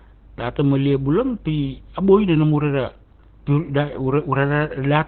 data malia bulang pi a boina nam ure ra,